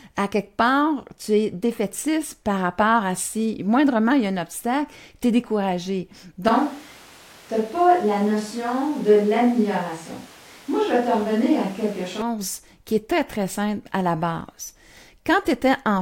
à quelque part, tu es défaitiste par rapport à si moindrement il y a un obstacle, tu es découragé. Donc, tu n'as pas la notion de l'amélioration. Moi, je vais te revenir à quelque chose qui est très, très simple à la base. Quand tu étais